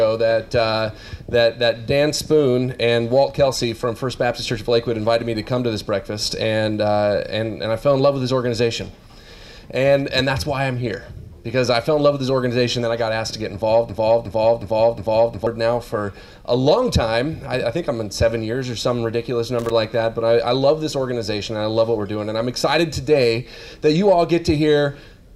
ago that uh, that that Dan Spoon and Walt Kelsey from First Baptist Church of Lakewood invited me to come to this breakfast, and uh, and and I fell in love with his organization, and and that's why I'm here because I fell in love with this organization. Then I got asked to get involved, board now for a long time. I, I think I'm in seven years or some ridiculous number like that. But I, I love this organization, and I love what we're doing. And I'm excited today that you all get to hear